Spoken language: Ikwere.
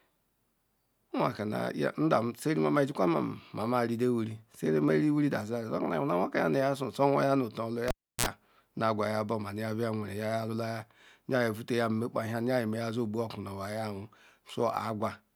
nwo kanu ndam seru merma okwalem ma ma rile wirri dazuru ah nda meru kara ihura nwoke yanuya so ya lula o buya notu oha nu ogwa ya buoma nuya bala nwere ya lula ya nu ya ye vute ya nmekpe hie nu ga niye meya zobuokwa nu owaya so aghaa